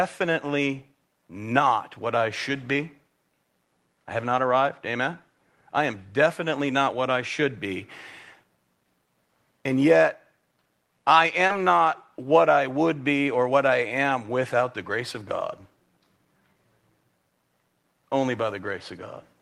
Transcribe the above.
definitely not what I should be, I have not arrived, amen? I am definitely not what I should be. And yet, I am not what I would be or what I am without the grace of God. Only by the grace of God.